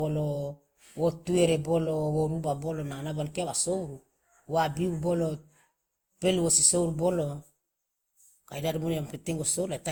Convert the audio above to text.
bolo wo tuere bolo wo ruba bolo nanga nabo ankia wa souru wa biu bolo pel wosi souru bolo kai dadi ingodumu yang penting wo souru la